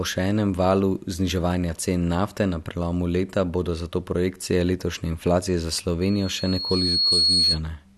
Po še enem valu zniževanja cen nafte na prelomu leta bodo zato projekcije letošnje inflacije za Slovenijo še nekoliko znižane.